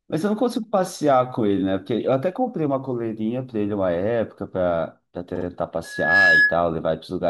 Mas eu não consigo passear com ele, né? Porque eu até comprei uma coleirinha pra ele uma época, pra, pra tentar passear e tal, levar ele pros lugares,